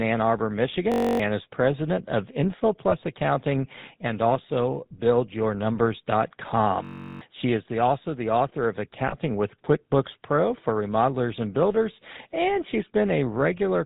Ann Arbor, Michigan, Diana's president of InfoPlus Accounting and also buildyournumbers.com. She is the, also the author of Accounting with QuickBooks Pro for remodelers and builders, and she's been a regular